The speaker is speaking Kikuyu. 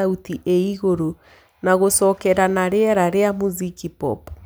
thaũtĩ ĩĩ ĩgũrũ na gucokera na rĩera ria muziki pop